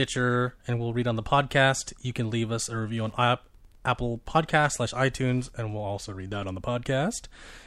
Stitcher, and we'll read on the podcast. You can leave us a review on Apple Podcast slash iTunes, and we'll also read that on the podcast.